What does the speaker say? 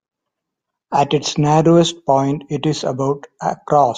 At its narrowest point, it is about across.